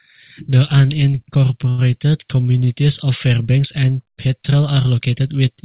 The unincorporated communities of Fairbanks and Petrel are located